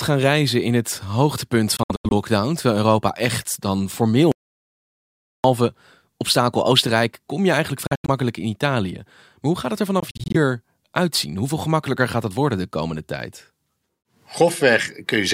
gaan reizen in het hoogtepunt van de lockdown, terwijl Europa echt dan formeel in behalve obstakel Oostenrijk kom je eigenlijk vrij gemakkelijk in Italië. Maar hoe gaat het er vanaf hier uitzien? Hoeveel gemakkelijker gaat het worden de komende tijd? Grofweg kun je